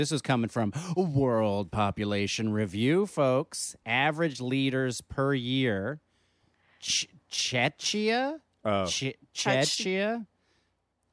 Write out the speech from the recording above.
This is coming from World Population Review, folks. Average liters per year. Ch- Czechia? Oh. Ch- Czechia?